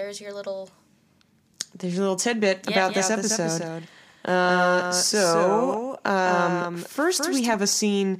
there's your little there's a little tidbit yeah. about this episode. Uh, so, um, first we have a scene